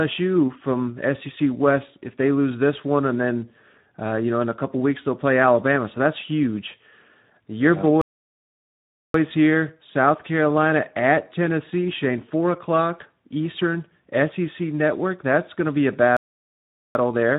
LSU from SEC West if they lose this one, and then uh, you know in a couple weeks they'll play Alabama. So that's huge. Your yeah. boys here, South Carolina at Tennessee, Shane, four o'clock Eastern. SEC Network, that's going to be a battle there.